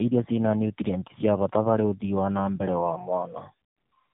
irio cĩĩna niutrienti cia bata harĩ ũthii wa na mbere wa mwana.